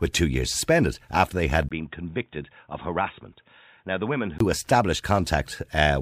with two years suspended after they had been convicted of harassment. Now, the women who established contact uh,